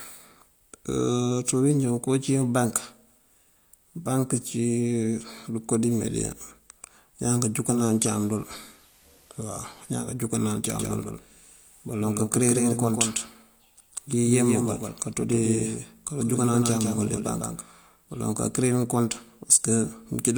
ţí wínjí koowín cí bank. Bank ací dikoo dí mee dí ñaan kanjúkanan uncáam dul waw, <> ñaan kanjúkanan uncáam dël. Baloŋ kankëreyin ngënkont iyeen bëkël kanţún dí kanjúkënan uncáam bëkël dí bank. Baloŋ kankëreyin unkont pasëk mëncí dí